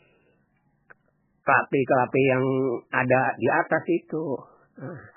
kelapa- kelapa yang ada di atas itu.